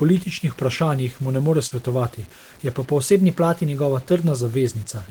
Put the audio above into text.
političnih vprašanjih mu ne more svetovati, je pa po osebni plati njegova trdna zaveznica,